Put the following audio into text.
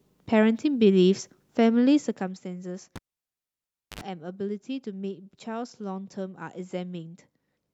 parenting beliefs family circumstances and ability to meet child's long term are examined